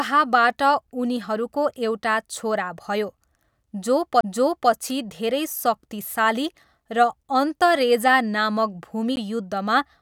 विवाहबाट, उनीहरूको एउटा छोरा भयो जो पछि धेरै शक्तिशाली र अन्तरेजा नामक भूमिको युद्धमा